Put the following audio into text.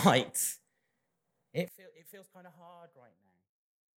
light. It, feel, it feels kind of hard right now.